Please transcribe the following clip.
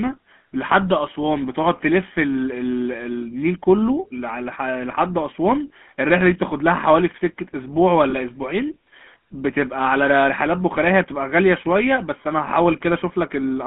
لحد أسوان بتقعد تلف ال ال النيل كله لع- لح- لحد أسوان الرحلة دي بتاخد لها حوالي في سكة أسبوع ولا أسبوعين بتبقى على رحلات بخارية هي بتبقى غالية شوية بس أنا هحاول كده أشوف لك